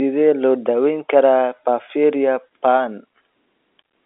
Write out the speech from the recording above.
Sidee loo daweyn karaa porphyria ba'an (AIP)?